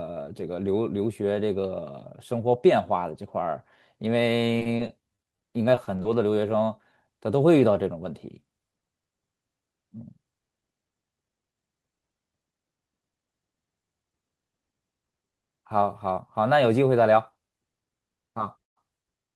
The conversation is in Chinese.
个这个留留学这个生活变化的这块儿，因为应该很多的留学生他都会遇到这种问题。好，好，好，那有机会再聊。好，